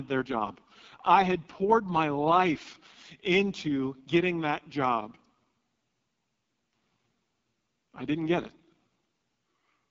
their job. I had poured my life into getting that job. I didn't get it.